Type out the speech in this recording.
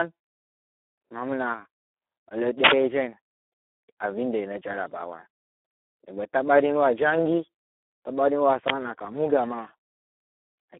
manna ələ derəjen a vindəinə jarabawan daga ta ɓarinʊa janggi ta ɓarin wa tsaman aka mu gamɨn